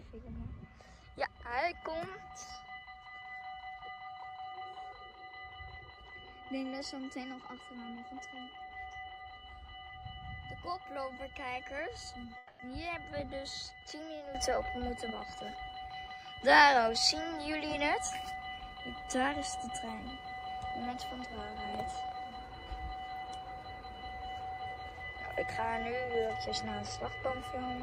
het filmen. Ja, hij komt. Ik denk dat zo meteen nog achteraan nog een trein. De koploper, kijkers, hier hebben we dus 10 minuten op moeten wachten. Daar, oh, zien jullie het? Daar is de trein. Moment van de waarheid. ik ga nu eventjes naar de slagboom filmen.